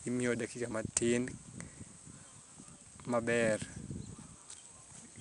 imiyo dakika matin maber